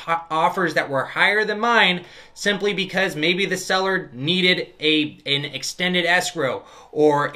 offers that were higher than mine simply because maybe the seller needed a an extended escrow or